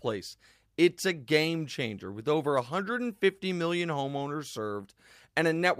It's a game changer with over 150 million homeowners served and a network